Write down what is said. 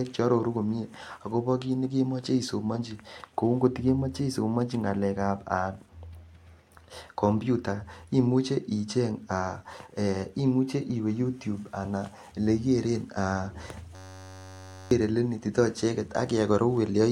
che aroru komie agobo kit ne kemoche isomonchi. Kou ngotiko kemoche isomanchi ngalekab kompiuta imuche iwe youtube ana elekikeren iger elenetito icheget ak iyai korok